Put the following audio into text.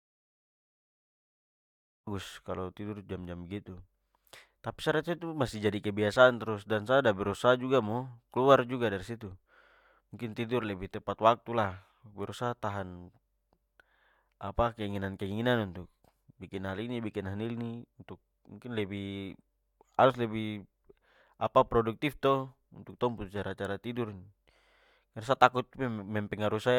bagus kalo tidur jam-jam begitu. Tapi, sa rasa itu masih jadi kebiasaan trus, sa ada berusaha juga mo keluar juga dari situ, mungkin tidur lebih tepat waktu lah. Berusaha tahan apa keinginan-keinginan untuk bikin hal ini, bikin hal ini mungkin lebih, harus lebih apa produktif to untuk tong pu cara-cara tidur nih sa takut mempengaruhi saya